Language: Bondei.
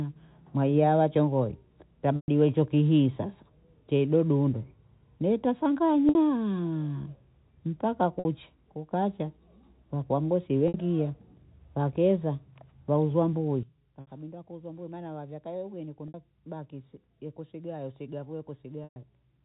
mwaiya wa chongoyi, tabadi we hicho kihii sasa cha hido dundo, naita sanganyaaa mpaka kuche, kukicha wakwa mgosi wengia wakeza wauzwa mbuyi, wakabinda kuuzwa mbuyi maana wa vyaa ka ya ugeni kuna bakisi ya kusiga usagavue kusigaye